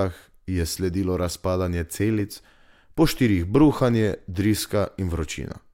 je sledilo razpadanje celic, po štirih bruhanje, driska in vročina.